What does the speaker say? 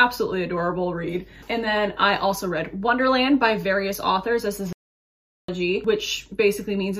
Absolutely adorable read. And then I also read Wonderland by various authors. This is anthology, which basically means